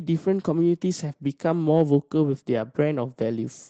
different communities have become more vocal with their brand of values